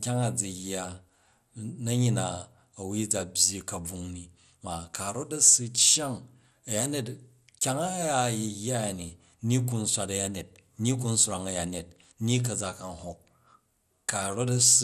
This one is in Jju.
nkya̱ng a̱ zi yya̱ na̱ngyi na a wui za byyi ka̱bvurg ni. Ma̱ ku̱ a rot a̱ssi u̱ cyang, a̱ yanye, kyang u̱ya a yiyya̱ ni, ni ku n smail a̱ a̱yanget ni ku n swrang ayanyeti ni ka̱za ka n hok. Ku̱ a rot a̱ssi